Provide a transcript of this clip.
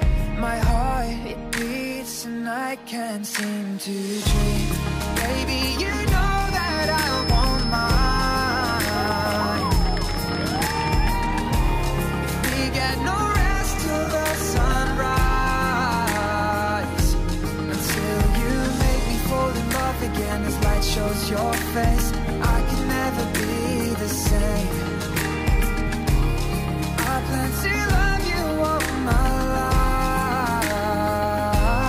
can't seem to dream Baby, you know that I want mine We get no rest till the sunrise Until you make me fall in love again As light shows your face